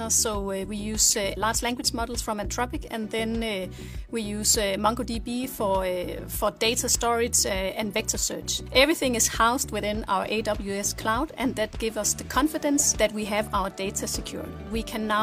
so we use large language models from Anthropic, and then we use MongoDB for for data storage and vector search. Everything everything is housed within our AWS cloud and that gives us the confidence that we have our data secure. We can